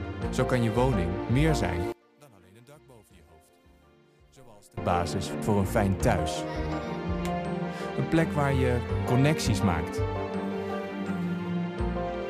Zo kan je woning meer zijn dan alleen een dak boven je hoofd. Zoals de basis voor een fijn thuis. Een plek waar je connecties maakt.